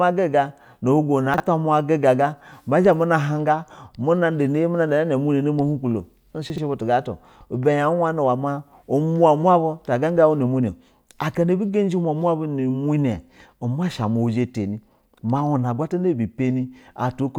ma guga na olugo na atamu aguga ga ma zha muna hunga muna da ni ya muna da mana umuna na ma hugulo ushi she batu gana at o ibɛ ya wani ma umamu bu ta gaga un unu muna aka na abu jaji umuma bu nu muna uma sha mu we zha atani mau. Na a gwatana ubu bi pani bufu buko